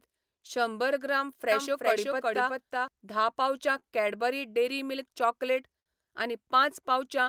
शंबर ग्राम फ्रेशो कढीपत्ता, धा पाउचां कैडबरी डेअरी मिल्क चॉकलेट आनी पांच पाउचां